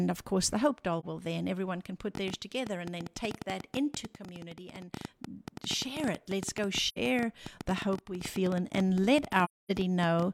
of course, the Hope Doll will then, everyone can put theirs together and then take that into community and share it. Let's go share the hope we feel and, and let our city know